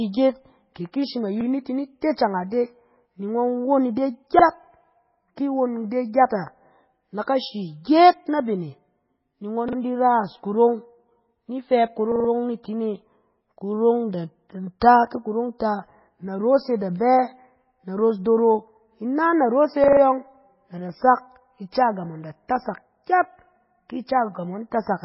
gyet, kɛ ki shim ayi ni ti ni te canga ide, ni ngɔn ide gyet, ki won ide gyet e, na kashi gyat na ben e, ni ngɔn di ras kurong, ni fɛt kurong natin e, kurong da da- ta, ki kurong ta, naros e da bɛ, naros doro, ina naros e yɔng da sak ica gam ngɔn da tasak gyet. Ki ica gam ngɔn tasak